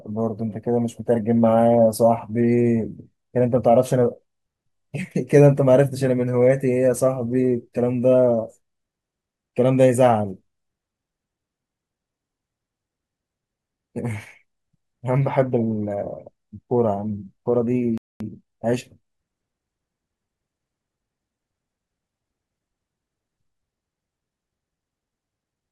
برضه انت كده مش مترجم معايا يا صاحبي كده انت ما بتعرفش انا كده انت ما عرفتش انا من هواياتي ايه يا صاحبي الكلام ده الكلام ده يزعل انا بحب الكورة يا عم الكورة دي عشق